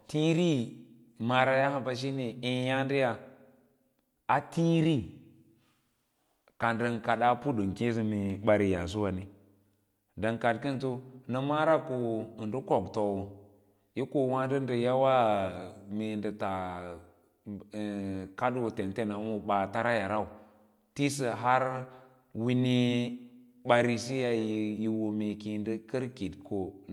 Tiĩrí maara eyǎǎde ya, a tiĩri ka ndən kadaa ndən kad kənso nə ma’âra ko ndə kok tou ye ko waã ɗo ndə yawa mee ndə tas baa kadoo tentenawâ ma baālara yalrau, ti sə har nɗə kər kitko